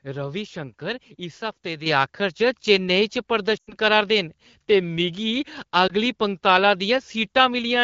रवि शंकर इस हफ्ते दे आखर च चेन्नई च प्रदर्शन करा 'रदे न ते मिगी अगली पंगताला दियां सीटां मिलियां